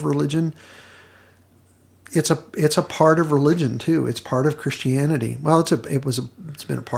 religion. It's a it's a part of religion too. It's part of Christianity. Well, it's a it was a, it's been a part